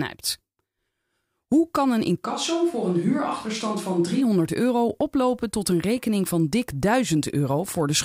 uitknijpt. Hoe kan een incasso voor een huurachterstand van 300 euro oplopen tot een rekening van dik 1000 euro voor de